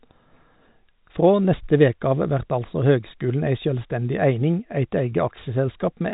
Frå neste veke av vert altså høgskulen ei sjølvstendig eining, eit eige aksjeselskap med